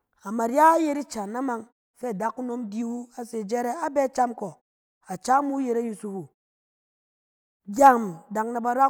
amarya yet ica namang fɛ adakunom di wu, a se jɛrɛ, a bɛ cam kɔ! Acam wu yet ayusifu, gyem dan na ba ra